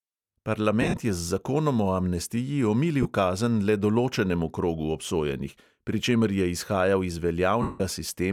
Parlament je z zakonom o amnestiji omilil kazen le določenemu krogu obsojenih, pri čemer je izhajal iz veljavnega sistema